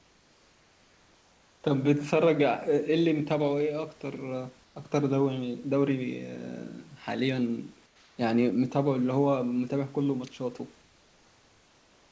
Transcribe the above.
طب بتتفرج ع- إيه اللي متابعه إيه أكتر أكتر دوري دوري آه، حاليا يعني متابعه اللي هو متابع كل ماتشاته